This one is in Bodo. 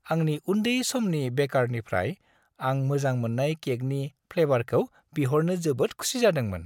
आंनि उन्दै समनि बेकारनिफ्राय आं मोजां मोन्नाय केकनि फ्लेबारखौ बिहरनो जोबोद खुसि जादोंमोन।